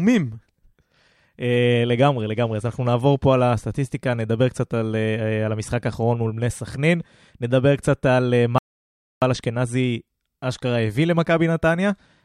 איומים. Uh, לגמרי, לגמרי. אז אנחנו נעבור פה על הסטטיסטיקה, נדבר קצת על, uh, על המשחק האחרון מול בני סכנין, נדבר קצת על אה, יובל אשכנזי אשכרה הביא למכבי נתניה,